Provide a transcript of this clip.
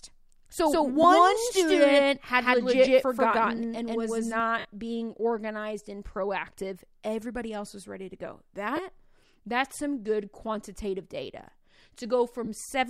So one student had legit forgotten and was not being organized and proactive. Everybody else was ready to go. That that's some good quantitative data. To go from